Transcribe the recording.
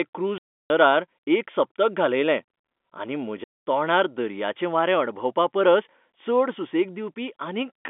क्रूझ लायनरार एक सप्तक घालयलें, आनी म्हज्या तोंडार दर्याचें वारें अणभवपापरस चड सुसेग दिवपी आनीक